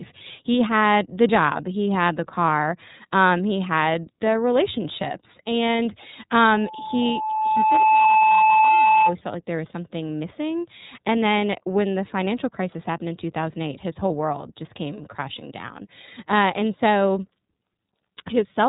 He had the job, he had the car, um, he had the relationships, and um, he he sort of had this American dream, but he always felt like there was something missing. And then when the financial crisis happened in 2008, his whole world just came crashing down, uh, and so his self